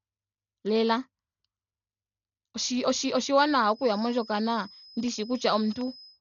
lela. oshi oshiwanawa okuya mondjokana ndishi kutya omuntu